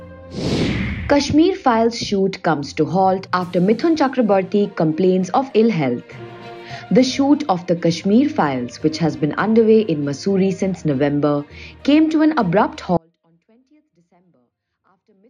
Kashmir Files shoot comes to halt after Mithun Chakraborty complains of ill health. The shoot of the Kashmir Files, which has been underway in Mussoorie since November, came to an abrupt halt